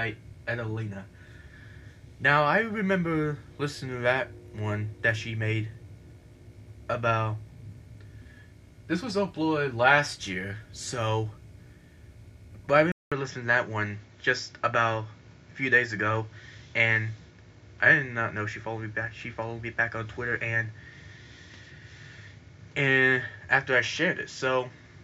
Edolena. Now, I remember listening to that one that she made about. This was uploaded last year, so. But I remember listening to that one just about a few days ago, and I did not know she followed me back. She followed me back on Twitter, and and after I shared it. So